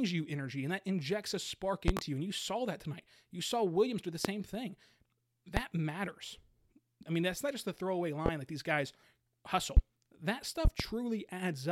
you energy and that injects a spark into you. And you saw that tonight. You saw Williams do the same thing. That matters. I mean, that's not just the throwaway line like these guys hustle. That stuff truly adds